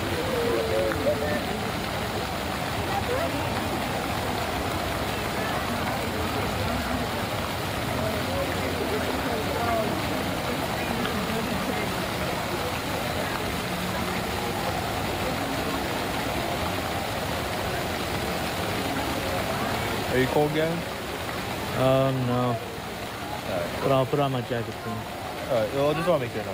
Are you cold, again? Um, no. But I'll put on my jacket for Alright, well, I just want to make sure you're